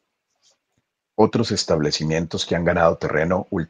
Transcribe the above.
Otros establecimientos que han ganado terreno